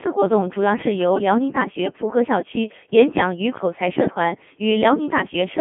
次活动主要是由辽宁大学蒲河校区演讲与口才社团与辽宁大学社